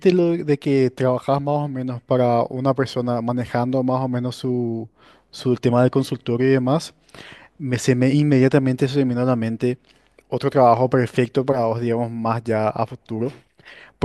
lo de que trabajabas más o menos para una persona manejando más o menos su, su tema de consultorio y demás, me, se me inmediatamente se me vino a la mente otro trabajo perfecto para vos, digamos, más ya a futuro